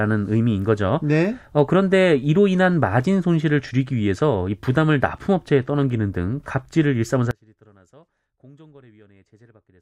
의미인 거죠. 네. 어, 그런데 이로 인한 마진 손실을 줄이기 위해서 이 부담을 납품업체에 떠넘기는 등 갑질을 일삼은 사실이